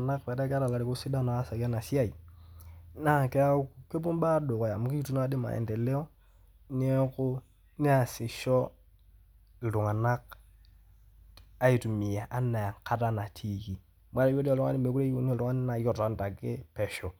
ltunganak metaa keata larikok sidan loosaki ena siaai naa kepo imbaa dukuya amu kelotu naa dei maendeleo neaku neashisho ltunganak aitumiya enaa enkata natiiki, paa teniyeu ninye oltungani mekore ninyeu ltungani naa iton pesheu,